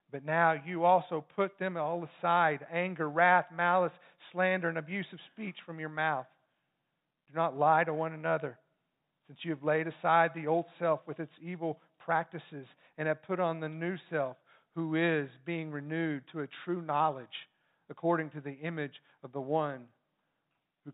But now you also put them all aside anger, wrath, malice, slander, and abusive speech from your mouth. Do not lie to one another, since you have laid aside the old self with its evil practices and have put on the new self, who is being renewed to a true knowledge according to the image of the one who